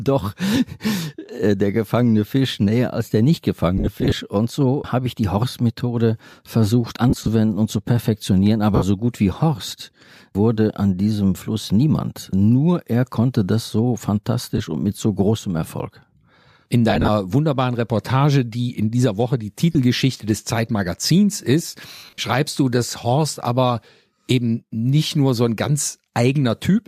doch äh, der gefangene Fisch näher als der nicht gefangene Fisch. Und so habe ich die Horst-Methode versucht anzuwenden und zu perfektionieren. Aber so gut wie Horst wurde an diesem Fluss niemand. Nur er konnte das so fantastisch und mit so großem Erfolg. In deiner wunderbaren Reportage, die in dieser Woche die Titelgeschichte des Zeitmagazins ist, schreibst du, dass Horst aber eben nicht nur so ein ganz eigener Typ